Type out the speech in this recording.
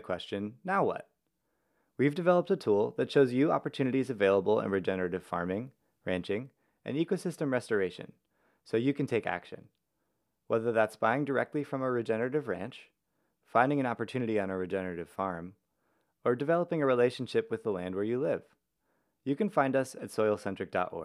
question now what? We've developed a tool that shows you opportunities available in regenerative farming, ranching, and ecosystem restoration, so you can take action. Whether that's buying directly from a regenerative ranch, finding an opportunity on a regenerative farm, or developing a relationship with the land where you live. You can find us at soilcentric.org.